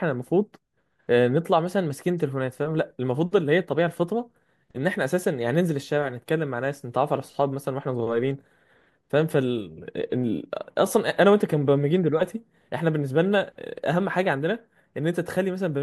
احنا المفروض آه، نطلع مثلا ماسكين تليفونات فاهم لا المفروض اللي هي الطبيعه الفطره ان احنا اساسا يعني ننزل الشارع نتكلم مع ناس نتعرف على اصحاب مثلا واحنا صغيرين فاهم فال ال... اصلا انا وانت كمبرمجين دلوقتي احنا بالنسبه لنا اهم حاجه عندنا ان انت تخلي مثلا